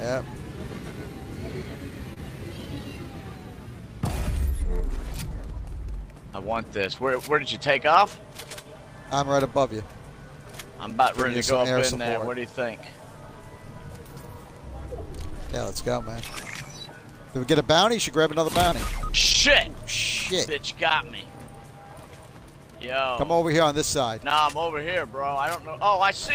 Yep. I want this. Where, where did you take off? I'm right above you. I'm about Give ready to go up in support. there. What do you think? Yeah, let's go, man. Did we get a bounty? Should grab another bounty. Shit! Shit. Bitch got me. Yo. Come over here on this side. Nah, I'm over here, bro. I don't know. Oh, I see